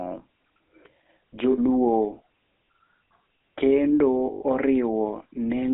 Joluo: kendo oriwo nengo